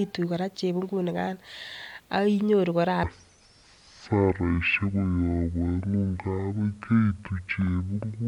itui Koraa chebungut nikan akinyoru Koraa asarashek koyob oengu ngap keityi chebungut